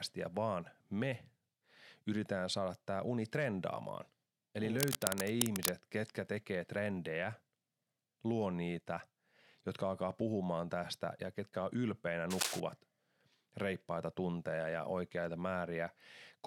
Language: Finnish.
vaan me yritetään saada tämä uni trendaamaan. Eli mm. löytää ne ihmiset, ketkä tekee trendejä, luo niitä – jotka alkaa puhumaan tästä ja ketkä on ylpeinä nukkuvat reippaita tunteja ja oikeita määriä,